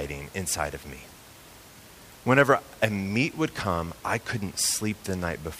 riding inside of me. Whenever a meet would come, I couldn't sleep the night before